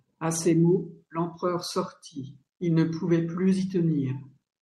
À ces mots l'empereur sortit : il ne pouvait plus y tenir.